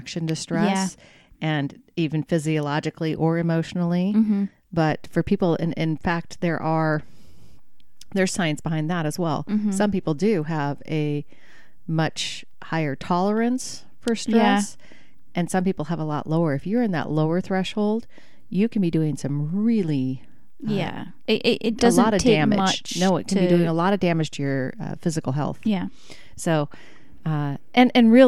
to stress yeah. and even physiologically or emotionally. Mm-hmm. But for people, and in, in fact, there are there's science behind that as well. Mm-hmm. Some people do have a much higher tolerance for stress, yeah. and some people have a lot lower. If you're in that lower threshold, you can be doing some really uh, yeah uh, it, it doesn't a lot of damage no it can to... be doing a lot of damage to your uh, physical health yeah so uh, and and